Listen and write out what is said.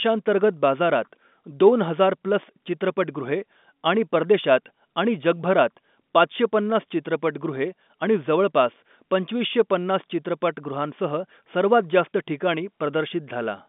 देशांतर्गत बाजारात दोन हजार प्लस चित्रपटगृहे आणि परदेशात आणि जगभरात पाचशे पन्नास चित्रपटगृहे आणि जवळपास दोन हजार पाचशे पन्नास चित्रपटगृहांसह सर्वात जास्त ठिकाणी प्रदर्शित झाला.